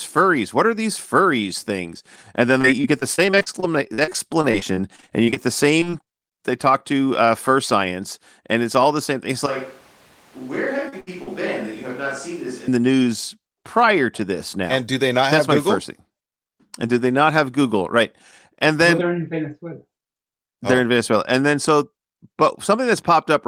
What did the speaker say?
furries? What are these furries things? And then they you get the same exclama- explanation, and you get the same. They talk to uh, fur science, and it's all the same. It's like, where have you people been that you have not seen this in the news prior to this? Now, and do they not That's have my Google? First thing. And do they not have Google? Right. And then well, they're in Venezuela. They're oh. in Venezuela. And then so, but something that's popped up